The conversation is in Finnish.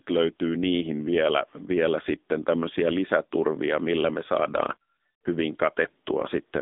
löytyy niihin vielä, vielä sitten tämmöisiä lisäturvia, millä me saadaan hyvin katettua sitten